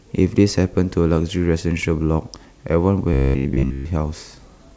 if this happened to A luxury residential block everyone would already been rehoused